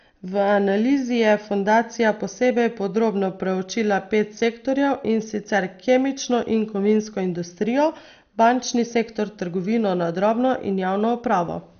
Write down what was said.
V analizi je fundacija posebej podrobno proučila pet sektorjev, in sicer kemično in kovinsko industrijo, bančni sektor, trgovino na drobno in javno upravo.